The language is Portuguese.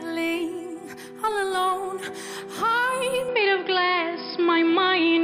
all alone. Heart made of glass, my mind